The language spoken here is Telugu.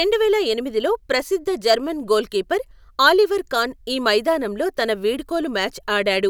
రెండు వేల ఎనిమిదిలో ప్రసిద్ధ German goalkeeper, Oliver Kahn ఈ మైదానంలో తన వీడ్కోలు మ్యాచ్ ఆడాడు.